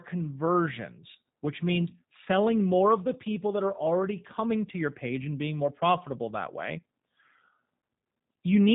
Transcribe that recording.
conversions, which means selling more of the people that are already coming to your page and being more profitable that way. You need